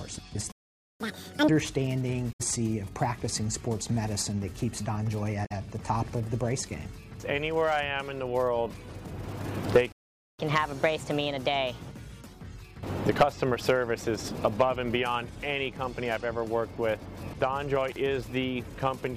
It's that understanding immediacy of practicing sports medicine that keeps DonJoy at, at the top of the brace game. Anywhere I am in the world, they can have a brace to me in a day. The customer service is above and beyond any company I've ever worked with. DonJoy is the company